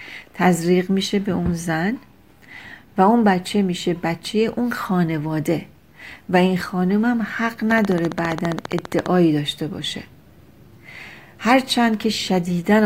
تزریق میشه به اون زن و اون بچه میشه بچه اون خانواده و این خانم هم حق نداره بعدا ادعایی داشته باشه هرچند که شدیدن